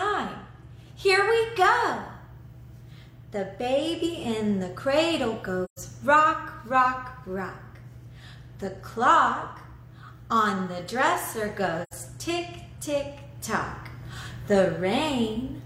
time. Here we go. The baby in the cradle goes rock, rock, rock. The clock on the dresser goes tick, tick, tock. The rain